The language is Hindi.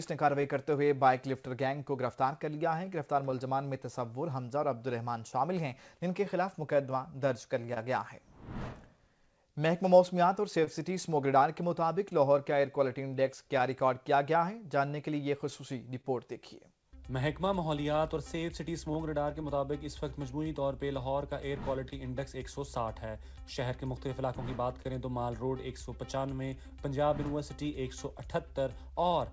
ने कार्रवाई करते हुए बाइक लिफ्टर गैंग को गिरफ्तार कर लिया है गिरफ्तार मुलजमान में तस्वुर हमजा और अब्दुलरहमान शामिल हैं जिनके खिलाफ मुकदमा दर्ज कर लिया गया है महकमा मौसमियात और सेफ सिटी स्मोक रिडार के मुताबिक लाहौर का एयर क्वालिटी इंडेक्स क्या रिकॉर्ड किया गया है जानने के लिए ये खसूसी रिपोर्ट देखिए महकमा माहौलियात और सेफ सिटी स्मोक रडार के मुताबिक इस वक्त मजमूरी तौर पर लाहौर का एयर क्वालिटी इंडेक्स 160 है शहर के मुख्त इलाकों की बात करें तो माल रोड एक सौ पचानवे पंजाब यूनिवर्सिटी एक सौ अठहत्तर और